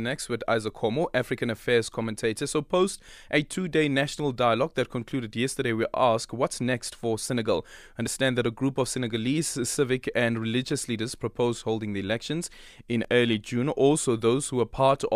next with Izak Khomo, African affairs commentator. So, post a two day national dialogue that concluded yesterday, we ask what's next for Senegal. Understand that a group of Senegalese civic and religious leaders proposed holding the elections in early June. Also, those who were part